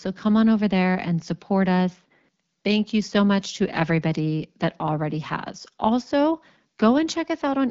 So come on over there and support us. Thank you so much to everybody that already has. Also, go and check us out on